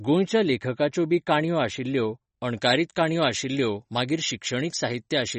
गोंयच्या लेखकाच्यो बी काणयो आशिल्ल्यो, अणकारीत काणयो आशिल्ल्यो मागीर शिक्षणीक साहित्य आशिल्लें